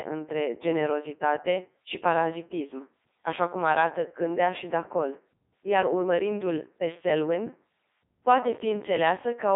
între generozitate și parazitism, așa cum arată Cândea și Dacol. Iar urmărindu-l pe Selwyn, poate fi înțeleasă ca